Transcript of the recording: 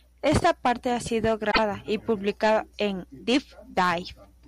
Esta parte ha sido grabada y publicada en DipDive.com